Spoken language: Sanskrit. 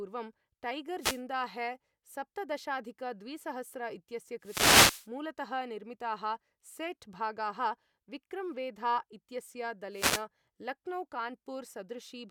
पूर्वं, टैगर् ज़िन्दा है सप्तदशाधिकद्विसहस्र इत्यस्य कृते मूलतः निर्मिताः सेट् भागाः, विक्रं वेधा इत्यस्य दलेन लक्नौ कान्पूर् सदृशीभवितुं